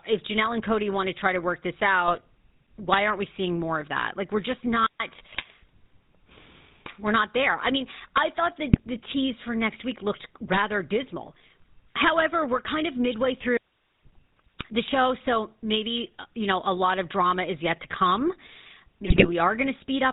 if Janelle and Kody want to try to work this out? Why aren't we seeing more of that? Like we're just not we're not there. I mean, I thought the the tease for next week looked rather dismal. However, we're kind of midway through the show, so maybe, uh, you know, a lot of drama is yet to come. Maybe we are going to speed up